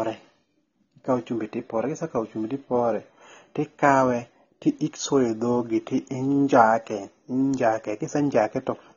Kise kaw chumbi ti pore tikawe tisoye dhogi ti njake injake. Kisenjake to